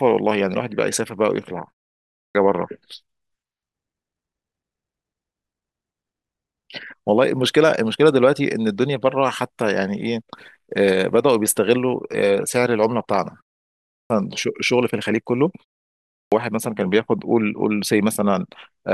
والله يعني الواحد يبقى يسافر بقى ويطلع بره والله المشكله المشكله دلوقتي ان الدنيا بره حتى يعني ايه آه بداوا بيستغلوا آه سعر العمله بتاعنا مثلا ش- شغل في الخليج كله واحد مثلا كان بياخد قول قول سي مثلا آه